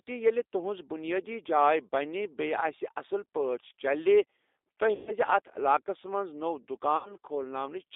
ییٛلہِ تُہُنٛز بُنیٲدی جاے بَنہِ بیٛیہِ آسہِ اصٕل پٲٮ۪ٹھ چَلہِ ، توہہِ پَزِ اَتھ علاقَس مَنٛز نو دُکان کھولاونٕچہِ